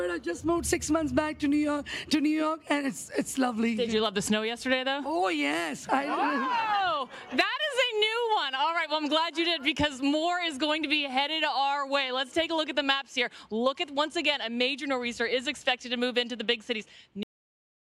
I just moved six months back to New York, to New York, and it's it's lovely. Did you love the snow yesterday, though? Oh yes. I, oh, that all right, well, I'm glad you did because more is going to be headed our way. Let's take a look at the maps here. Look at, once again, a major nor'easter is expected to move into the big cities. New